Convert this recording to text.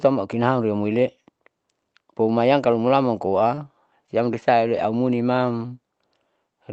amkinaha amoilee komayam kalo mulaman koa siam risaaumunimam